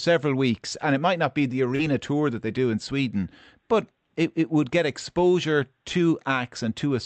several weeks, and it might not be the arena tour that they do in Sweden, but it, it would get exposure to acts and to a